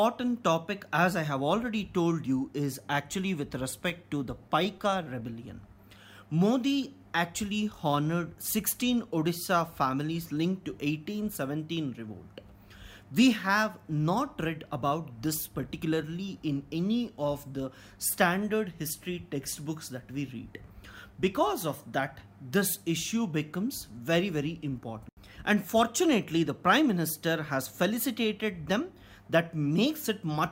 important topic, as I have already told you, is actually with respect to the Paika rebellion. Modi actually honored 16 Odisha families linked to 1817 revolt. We have not read about this particularly in any of the standard history textbooks that we read. Because of that, this issue becomes very, very important. And fortunately, the Prime Minister has felicitated them that makes it much